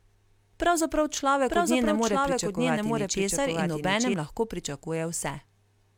Pravzaprav človek od nje ne more pričakovati ničesar in obenem lahko pričakuje vse.